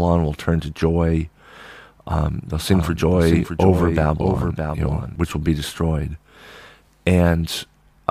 will turn to joy. Um, they'll sing for joy over Babylon, you know, which will be destroyed. And